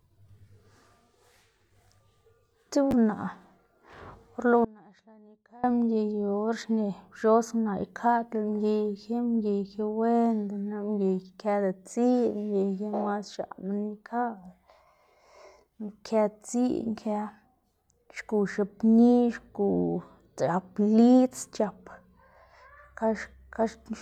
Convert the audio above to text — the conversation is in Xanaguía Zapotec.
or lëꞌ mgiy, yu or xneꞌ pxoz unaꞌ ikaꞌdlá mgiy ki, mgiy ki wenda, na mgiy ki këda dziꞌn mgiy, mas x̱aꞌ minn ikaꞌlá kë dziꞌn kë xgu x̱ipni c̲h̲ap lidz c̲h̲ap xka xka